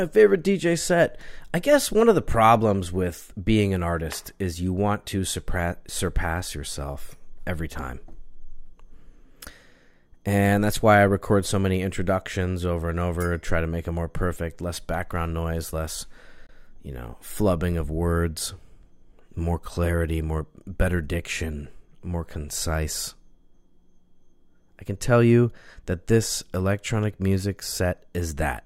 favorite DJ set? I guess one of the problems with being an artist is you want to surpass, surpass yourself every time. And that's why I record so many introductions over and over, try to make them more perfect, less background noise, less, you know, flubbing of words, more clarity, more better diction, more concise. I can tell you that this electronic music set is that.